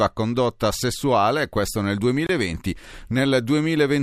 condotta sessuale, questo nel 2020. Nel 2021